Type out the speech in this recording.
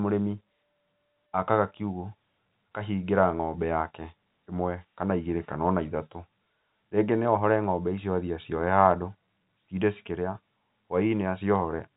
mũrĩmi akaga kiugũ, akahingĩra ng'ombe yake, ĩmwe kana igĩrĩ kana ona ithatũ. Rĩngĩ no ohore ng'ombe icio athiĩ aciohe handũ, citinde cikĩrĩa, whainĩ aciohore